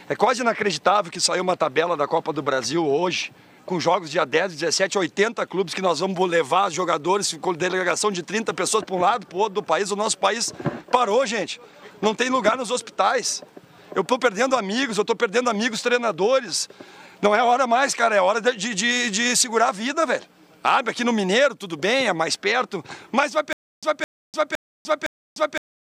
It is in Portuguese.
É quase inacreditável que saiu uma tabela da Copa do Brasil hoje, com jogos dia 10, 17, 80 clubes que nós vamos levar jogadores com delegação de 30 pessoas para um lado, para o outro do país. O nosso país parou, gente. Não tem lugar nos hospitais. Eu estou perdendo amigos, eu estou perdendo amigos treinadores. Não é hora mais, cara, é hora de, de, de segurar a vida, velho. Abre aqui no Mineiro, tudo bem, é mais perto. Mas vai pegar vocês